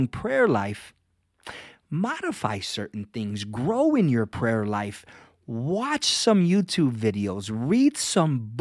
prayer life, modify certain things, grow in your prayer life, watch some YouTube videos, read some